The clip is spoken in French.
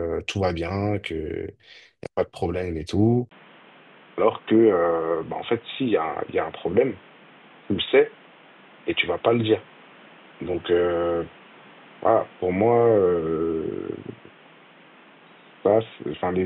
tout va bien, que y a pas de problème et tout. Alors que, euh, bah, en fait, s'il y a, un- il y a un problème, tu le sais et tu vas pas le dire. Donc euh, voilà, pour moi, euh, ça, c'est- enfin